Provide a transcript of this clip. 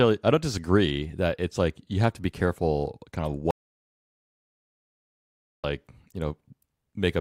I don't disagree that it's like you have to be careful, kind of what like, you know, make a